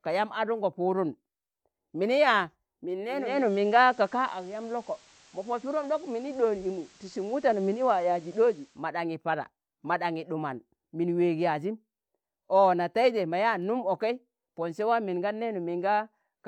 ka yamb adungo Pudun, mini yaa min nenu min ga ka ka ag yam loko, mo Pot Purum ɗok mini ɗoon imu ti sum wutenum mini waa yaazi ɗooji ma ɗanye Pada, ma ɗanye ɗuman, min weeg yazim. o nataije ma yaa num okei pon Se waam min gan nenu min ga